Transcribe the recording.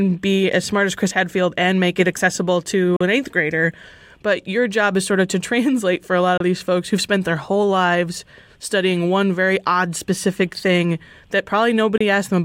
be as smart as Chris Hadfield and make it accessible to an eighth grader. But your job is sort of to translate for a lot of these folks who've spent their whole lives studying one very odd specific thing that probably nobody asks them